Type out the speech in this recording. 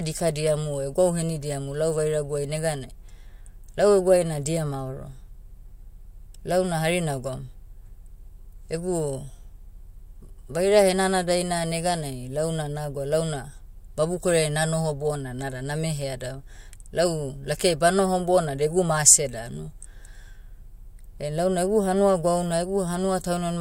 dikadiamu o egwau henidiamu lau vairaguai neganai, lau eguai na dia maoro. Launa hari nagwaum, egu, vaira henanadaina neganai launa nagwa launa, vabukoriai nanoho bona nada name headava. Lau lakiai banohom bona da egu mase danu. Ain launa egu hanua gwauna egu hannua